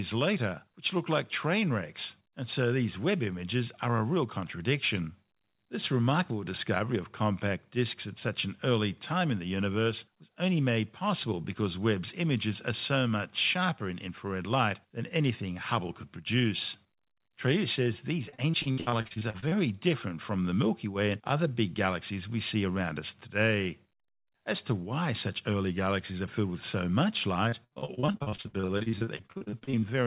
later, which look like train wrecks, and so these Webb images are a real contradiction. This remarkable discovery of compact disks at such an early time in the universe was only made possible because Webb's images are so much sharper in infrared light than anything Hubble could produce. Treu says these ancient galaxies are very different from the Milky Way and other big galaxies we see around us today. As to why such early galaxies are filled with so much light, well, one possibility is that they could have been very